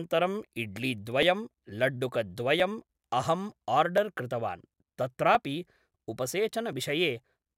अनन्तरम्‌ इड्लीद्वयं लड्डुकद्वयम् अहम् ओर्डर्‌ कृतवान् तत्रापि उपसेचनविषये